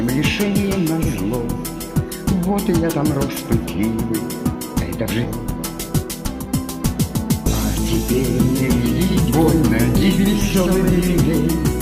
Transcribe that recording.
лишением назло. Вот и я там рос пытливый, а Это в жизни А теперь мне видеть больно Див веселый юбилей,